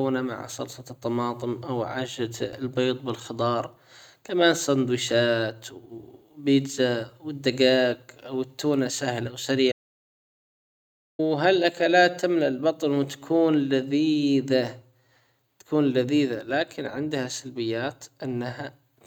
مع صلصة الطماطم او عاشت البيض بالخضار. كمان سندويشات وبيتزا والدجاج او التونا سهلة وسريعة. وهالاكلات تملأ البطن وتكون لذيذة. تكون لذيذة لكن عندها سلبيات انها